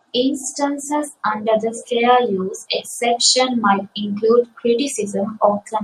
Instances under the fair use exception might include criticism or